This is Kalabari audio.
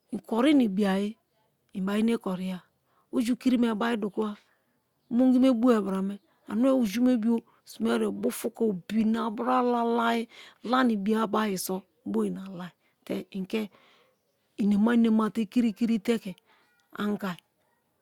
ị kọrị na ibi-ayi ị ƀari ene koriya. Oju-kiri mē bari dukuwa omongime bue brame ane oju me bio bufuka obi na bralalai laa na ibiya yẹ sọ bȯ iria lai te ị ke inema-nema te kiri-kiri ṯe ḵe angai